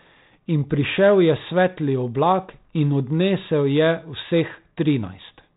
In prišel je svetli oblak in odnesel je vseh trinajst.